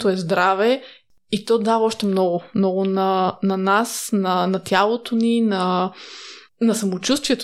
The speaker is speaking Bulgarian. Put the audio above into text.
е здраве и то дава още много. Много на, на нас, на, на тялото ни, на, на самочувствието